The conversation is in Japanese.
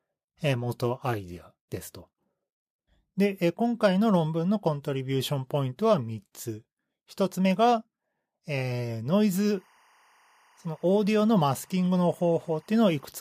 え元アイデアですと。で、今回の論文のコントリビューションポイントは3つ。1つ目が、えー、ノイズそのオーディオのマスキングの方法っていうのをいくつ